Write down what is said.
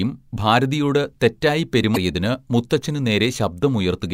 ഭാരതിയോട് തെറ്റായി പെരുമാറിയതിന് മുത്തച്ഛനുനേരെ ശബ്ദമുയർത്തുകയും